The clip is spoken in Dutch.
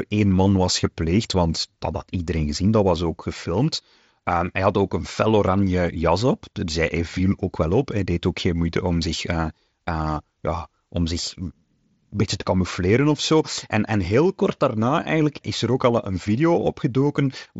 één man was gepleegd, want dat had iedereen gezien, dat was ook gefilmd. Ehm, hij had ook een fel oranje jas op, dus hij, hij, viel ook wel op. Hij deed ook geen moeite om zich, eh, eh, ja, om zich een beetje te camoufleren of zo. En, en heel kort daarna eigenlijk is er ook al een video opgedoken